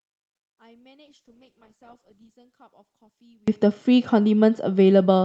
I managed to make myself a decent cup of coffee with the free condiments available